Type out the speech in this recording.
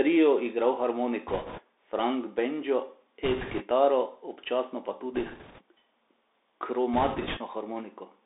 triu igral harmoniko, Frank bendžo, Ed kitaro, občasno pa tudi kromatično harmoniko.